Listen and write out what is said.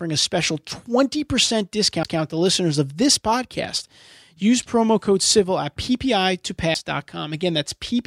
a special 20% discount to listeners of this podcast. Use promo code CIVIL at PPI2Pass.com. Again, that's